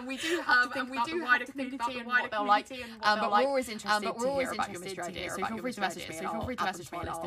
um, and we do have to think about the wider community and what they'll like. Um, but we're always interested to hear about your mystery ideas. So feel free to message me and I'll